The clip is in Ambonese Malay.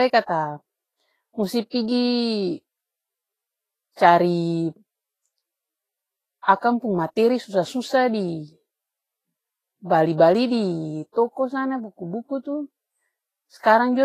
lai kata musti pigi cari akang pung materi susa-susa di bali-bali di toko sana. Buku-buku tuh skarang jua